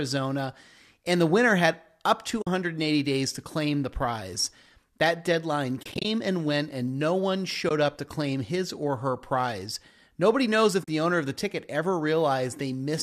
Arizona, and the winner had up to 180 days to claim the prize. That deadline came and went, and no one showed up to claim his or her prize. Nobody knows if the owner of the ticket ever realized they missed